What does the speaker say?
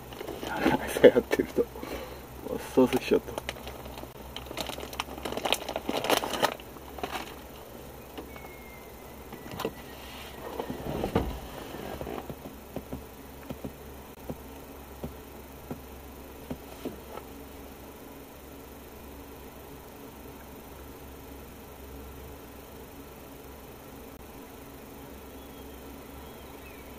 やってるとそうすぎちゃった